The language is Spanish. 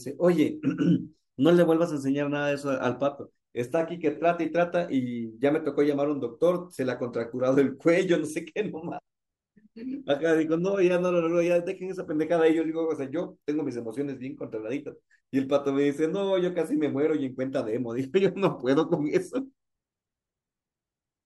dice, oye, no le vuelvas a enseñar nada de eso al al papi. Está aquí que trata y trata y ya me tocó llamar a un doctor, se le ha contracturado el cuello, no sé qué, nomás. Acá digo, no, ya no lo no, no, ya dejen esa pendejada. Y yo digo, o sea, yo tengo mis emociones bien controladitas. Y el pato me dice, no, yo casi me muero y en cuenta demo. Digo, yo no puedo con eso.